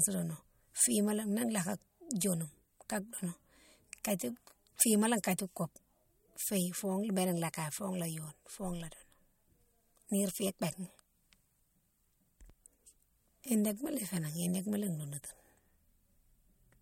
sa dounou fimalé, ni laka djounou, ka dounou kati, fimalé kadi koupe fi founne bélé laka fo la yone fo la dounou, nire fiyé békni, i lékmalé fénan, ilékmalé dounoutoune.